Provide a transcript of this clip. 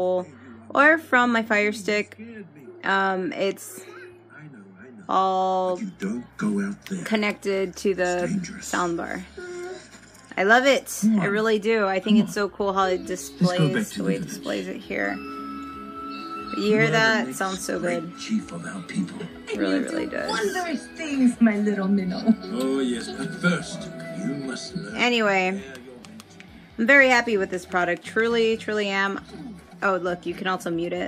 or from my Fire Stick, um, it's all connected to the soundbar. I love it. I really do. I think it's so cool how it displays the way it displays it here. you hear that? It sounds so good. Chief of our people. Really, really does. Wondrous things, my little minnow. Oh yes, but first you must learn. Anyway, I'm very happy with this product. Truly, truly am. Oh look, you can also mute it.